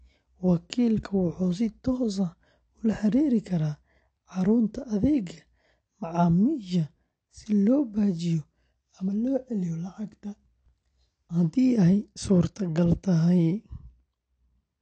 Wakiilka wuxuu si toos ah ula xiriiri karaa xarunta adeegga macaamiisha si loo baajiyo ama loo celiyo lacagta haddii ay suurtagal tahay.